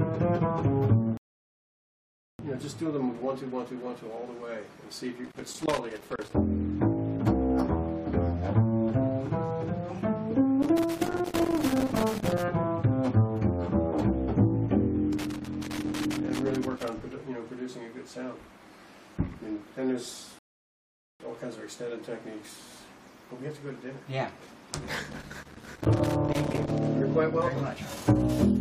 know, just do them one, two, one, two, one, two all the way and see if you, but slowly at first. And really work on, you know, producing a good sound. And then there's all kinds of extended techniques, but we have to go to dinner. Yeah. Thank you. You're quite welcome. Very